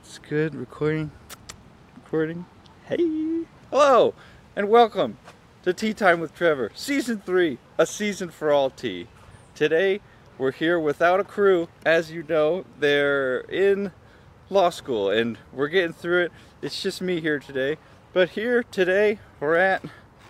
It's good. Recording. Recording. Hey. Hello, and welcome to Tea Time with Trevor, Season 3, a season for all tea. Today, we're here without a crew. As you know, they're in law school, and we're getting through it. It's just me here today. But here today, we're at